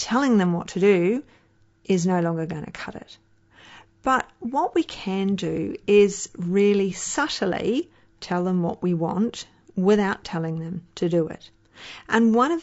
telling them what to do is no longer going to cut it. But what we can do is really subtly tell them what we want without telling them to do it. And one of